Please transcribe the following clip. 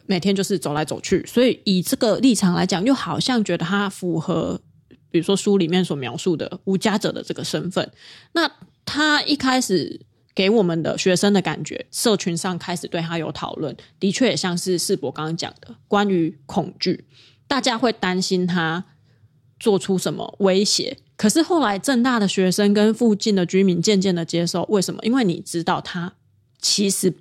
每天就是走来走去，所以以这个立场来讲，又好像觉得他符合，比如说书里面所描述的无家者的这个身份。那他一开始给我们的学生的感觉，社群上开始对他有讨论，的确也像是世博刚刚讲的，关于恐惧，大家会担心他做出什么威胁。可是后来，正大的学生跟附近的居民渐渐的接受，为什么？因为你知道他其实